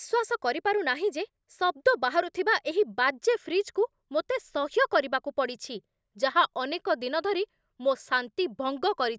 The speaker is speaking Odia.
ବିଶ୍ୱାସ କରିପାରୁ ନାହିଁ ଯେ ଶବ୍ଦ ବାହାରୁଥିବା ଏହି ବାଜେ ଫ୍ରିଜ୍‌କୁ ମୋତେ ସହ୍ୟ କରିବାକୁ ପଡ଼ିଛି, ଯାହା ଅନେକ ଦିନ ଧରି ମୋ ଶାନ୍ତି ଭଙ୍ଗ